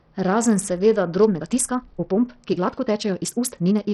Razen seveda drobnega tiska, opomb, ki gladko tečejo iz ust Nine